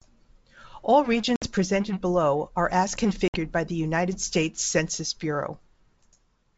All regions presented below are as configured by the United States Census Bureau.